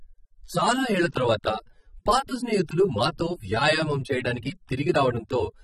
చాలా ఏళ్ళ తరువాత పాత స్నేహితులు మాతో వ్యాయామం చేయడానికి తిరిగి రావడంతో